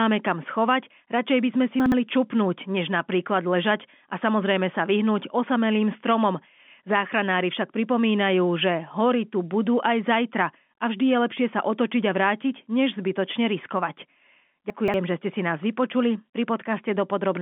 kam schovať, radšej by sme si mali čupnúť, než napríklad ležať a samozrejme sa vyhnúť osamelým stromom. Záchranári však pripomínajú, že hory tu budú aj zajtra a vždy je lepšie sa otočiť a vrátiť, než zbytočne riskovať. Ďakujem, že ste si nás vypočuli. Pri podcaste podrobna